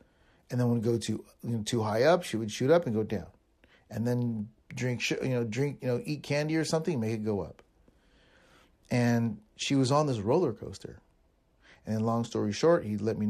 And then when it go too you know, too high up, she would shoot up and go down. And then drink, you know, drink, you know, eat candy or something, make it go up. And she was on this roller coaster. And long story short, he let me